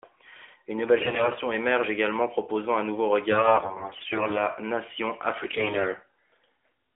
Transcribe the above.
Une nouvelle génération émerge également proposant un nouveau regard sur la nation afrikaner.